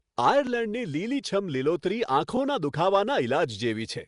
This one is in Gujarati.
આયર્લેન્ડની લીલીછમ લીલોતરી આંખોનાં દુખાવાનાં ઈલાજ જેવી છે.